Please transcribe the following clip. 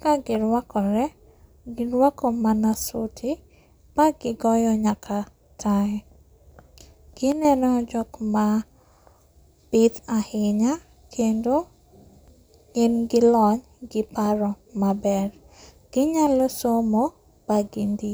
giruakore, giruako mana suti magigoyo nyaka tai. Gineno jokma bith ahinya kendo gin gi lony gi paro maber. Ginyalo somo bangindiki